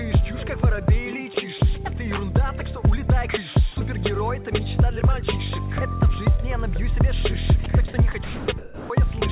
чушь, как воробей лечишь Это ерунда, так что улетай, кыш Супергерой, это мечта для мальчишек Это в жизни я набью себе шиш Так что не хочу я такое слышь